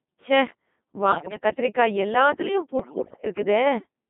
ச்சே, வாங்கின கத்தரிக்கா எல்லாத்துலயும் புழு உள்ள இருக்குதே.